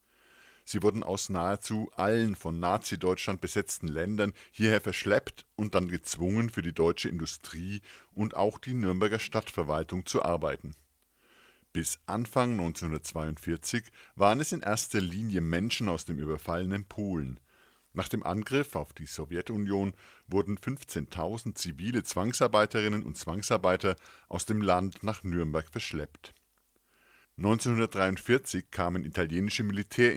Sie wurden aus nahezu allen von Nazi-Deutschland besetzten Ländern hierher verschleppt und dann gezwungen, für die deutsche Industrie und auch die Nürnberger Stadtverwaltung zu arbeiten. Bis Anfang 1942 waren es in erster Linie Menschen aus dem überfallenen Polen nach dem Angriff auf die Sowjetunion wurden 15.000 zivile Zwangsarbeiterinnen und Zwangsarbeiter aus dem Land nach Nürnberg verschleppt. 1943 kamen italienische